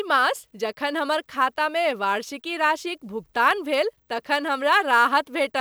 मास जखन हमर खातामे वार्षिकी राशिक भुगतान भेल तखन हमरा राहत